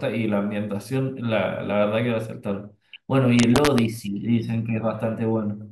y la ambientación, la, la verdad que lo acertaron. Bueno, y el Odyssey, dicen que es bastante bueno.